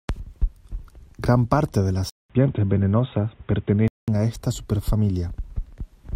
Gran parte de las serpientes venenosas pertenecen a esta superfamilia.